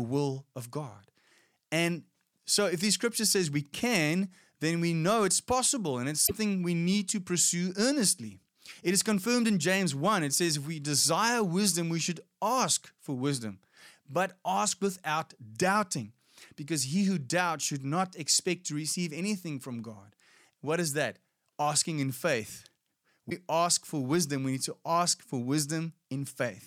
will of God. And so if the scripture says we can, then we know it's possible and it's something we need to pursue earnestly. It is confirmed in James 1. It says, If we desire wisdom, we should ask for wisdom, but ask without doubting, because he who doubts should not expect to receive anything from God. What is that? Asking in faith. we ask for wisdom, we need to ask for wisdom in faith.